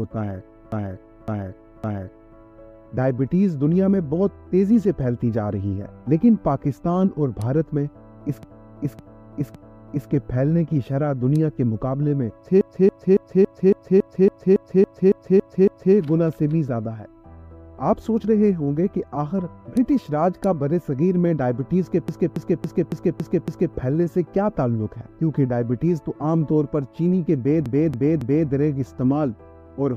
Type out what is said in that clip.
होता है डायबिटीज दुनिया में बहुत तेजी से फैलती जा रही है लेकिन पाकिस्तान और भारत में इसके फैलने की शरह दुनिया के मुकाबले में छह गुना से भी ज्यादा है आप सोच रहे होंगे कि आखिर ब्रिटिश राज का बड़े सगीर में डायबिटीज के फैलने से क्या ताल्लुक है क्योंकि डायबिटीज तो आमतौर पर चीनी के बेदरेग इस्तेमाल और